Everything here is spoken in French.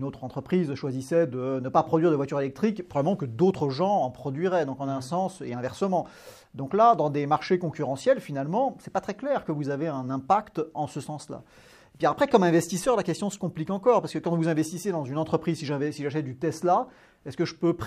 autre entreprise choisissait de ne pas produire de voitures électriques, probablement que d'autres gens en produiraient, donc en un sens et inversement. Donc là, dans des marchés concurrentiels, finalement, c'est pas très clair que vous avez un impact en ce sens-là. Puis après, comme investisseur, la question se complique encore, parce que quand vous investissez dans une entreprise, si j'achète du Tesla, est-ce que je peux